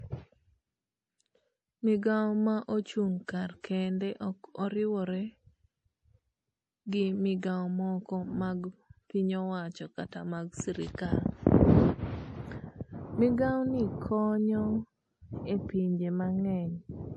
migawo ma ochung' kar kende. Ok oriwore gi migawo moko mag piny owacho kata mag sirkal. Migawo ni konyo e pinje mang'eny